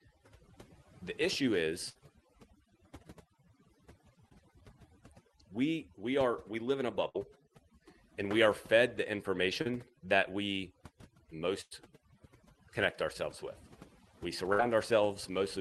The issue is we we are we live in a bubble and we are fed the information that we most connect ourselves with. We surround ourselves mostly